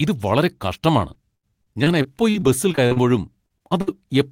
ഇത് വളരെ കഷ്ടമാണ് ! ഞാൻ എപ്പോ ഈ ബസിൽ കയറുമ്പോഴും അത്